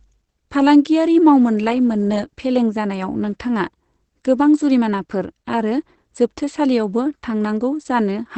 फालांगियारि मावमोनलाइ मोननो फेलें जानायाव नोंथाङा गोबां जुरिमानाफोर आरो जोबथेसालियावबो थांनांगौ जानो